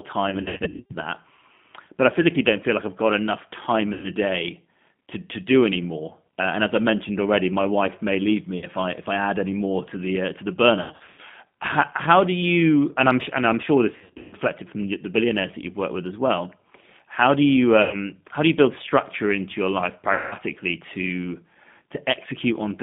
time and effort into that. But I physically don't feel like I've got enough time day to, to do any more. Uh, and as I mentioned already, my wife may leave me if I if I add any more to the uh, to the burner how, how do you and I'm and I'm sure this has been reflected from the, the billionaires that you've worked with as well. How do you um, how do you build structure into your life pragmatically to to execute on